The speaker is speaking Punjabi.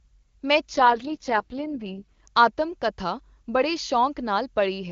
ਮੈਂ ਚਾਰਲੀ ਚੈਪਲਿਨ ਦੀ ਆਤਮ-ਕਥਾ ਬੜੇ ਸ਼ੌਕ ਨਾਲ ਪੜ੍ਹੀ